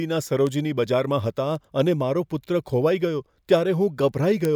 દિલ્હીના સરોજિની બજારમાં હતા અને મારો પુત્ર ખોવાઈ ગયો ત્યારે હું ગભરાઈ ગયો